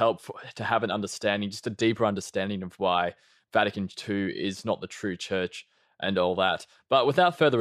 help for, to have an understanding, just a deeper understanding of why Vatican II is not the true church and all that. But without further